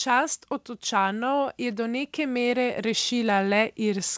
Čast Otočanov je do neke mere rešila le Irska.